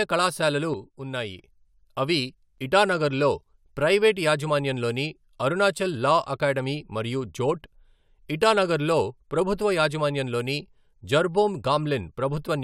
కళాశాలలు ఉన్నాయి, అవి ఇటానగర్లో ప్రైవేట్ యాజమాన్యంలోని అరుణాచల్ లా అకాడమీ మరియు జోట్, ఇటానగర్లో ప్రభుత్వ యాజమాన్యంలోని జర్బోమ్ గామ్లిన్ ప్రభుత్వ